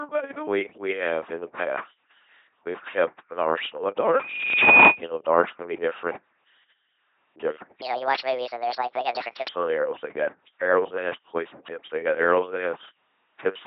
everybody, but we we have in the past we've kept an arsenal of darts, and you know darts can be different. Different, you know. You watch movies, and there's like they got different tips on arrows. They got arrows that has poison tips. They got arrows that have tips